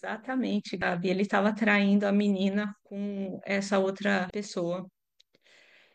Exatamente, Gabi. Ele estava traindo a menina com essa outra pessoa.